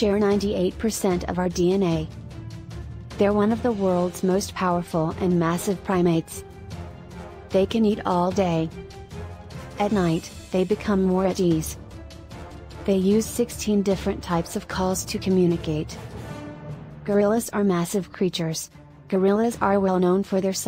share 98% of our DNA. They're one of the world's most powerful and massive primates. They can eat all day. At night, they become more at ease. They use 16 different types of calls to communicate. Gorillas are massive creatures, Gorillas are well known for their